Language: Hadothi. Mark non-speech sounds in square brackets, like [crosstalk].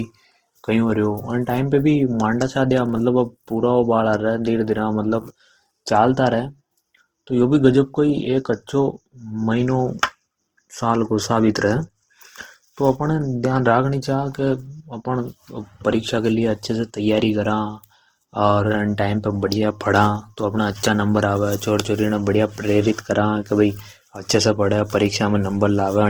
परीक्षा के लिए अच्छे से तैयारी करे और टाइम पर बढ़िया पढ़ाई करे तो उनके अच्छा नंबर आ। बडीआ छोर छोरी ने बढ़िया [noise] प्रेरित करा।